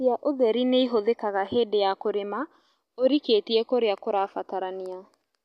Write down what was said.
cia ũtheri nĩihũthĩkaga hĩndĩ ya kũrĩma ũrikĩtie kũrĩa kũrabatarania